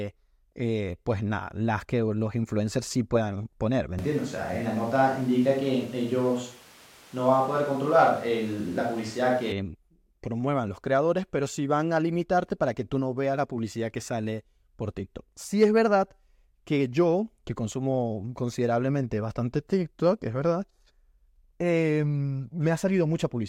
eh, pues nada, las que los influencers sí puedan poner, ¿me entiendes? O sea, en la nota indica que ellos no van a poder controlar la publicidad que promuevan los creadores, pero sí van a limitarte para que tú no veas la publicidad que sale por TikTok. Sí es verdad que yo, que consumo considerablemente bastante TikTok, es verdad, eh, me ha salido mucha